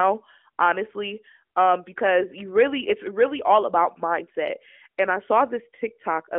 now honestly um, because you really, it's really all about mindset. And I saw this TikTok